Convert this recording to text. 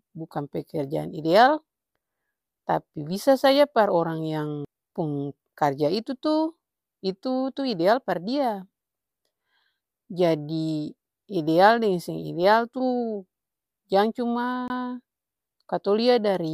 bukang pekerjaan ideal tapi bisa saja par orang yang pung karja itu-tuh, itu-tuh ideal par dia. Jadi ideal deng seng ideal tuh jang cuma katong lia